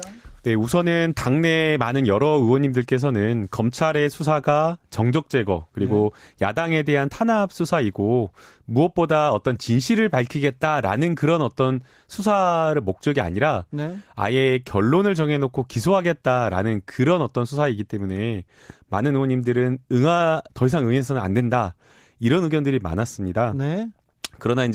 네, 우선은 당내 많은 여러 의원님들께서는 검찰의 수사가 정적 제거 그리고 네. 야당에 대한 탄압 수사이고 무엇보다 어떤 진실을 밝히겠다라는 그런 어떤 수사를 목적이 아니라 네. 아예 결론을 정해놓고 기소하겠다라는 그런 어떤 수사이기 때문에 많은 의원님들은 응하 더 이상 응해서는 안 된다 이런 의견들이 많았습니다. 네. 그러나